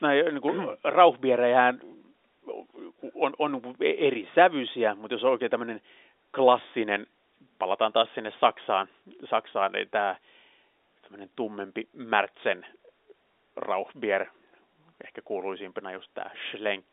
näin niin kuin rauhbierejään on, on eri sävyisiä, mutta jos on oikein tämmöinen klassinen palataan taas sinne Saksaan, Saksaan niin tämä tämmöinen tummempi Märtsen Rauchbier, ehkä kuuluisimpana just tämä Schlenkerlan